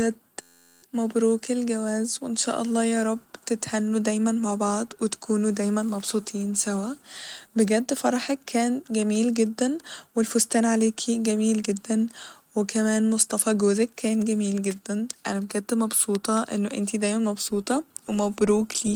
، مبروك الجواز وان شاء الله يارب تتهنوا دايما مع بعض وتكونوا دايما مبسوطين سوا ، بجد فرحك كان جميل جدا والفستان عليكي جميل جدا وكمان مصطفى جوزك كان جميل جدا أنا بجد مبسوطة ان انتي دايما مبسوطة ومبروك